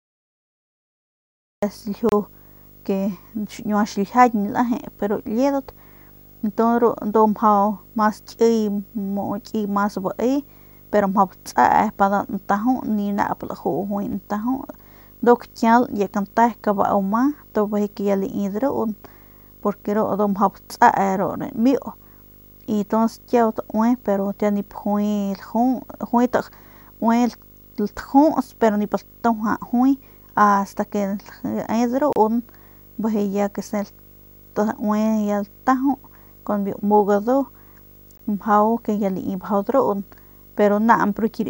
es ljiu ke xiñiua xiljiang lejep ru liedat y tu ru ndu mu mas kiy mas kiy bae pero mjau batse para ntajau ni nau laju juy ntajau ndu kakial kante kabau ma tu bijiy ya lai druun porque ru ndu mjau batse ru ramiu y ntuns kiau taui kiau nip juay lajuts pero nip latuaja juy ast ke lae ya drun bijiy kese ya taui ya latajau kun biu mu gadu mjau kuandu ya lai drun pero namp ru ki